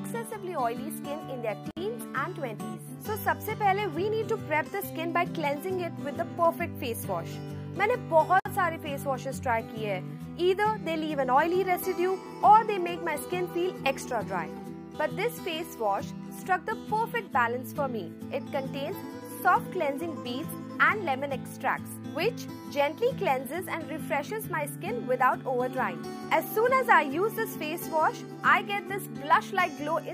Excessively oily skin in their teens and 20s so सबसे पहले we need to prep the skin by cleansing it with the perfect face wash मैंने बहुत सारे face washes try किए हैं either they leave an oily residue और they make my skin feel extra dry but this face wash struck the perfect balance for me. It contains soft cleansing beads and lemon extracts, which gently cleanses and refreshes my skin without over drying. As soon as I use this face wash, I get this blush-like glow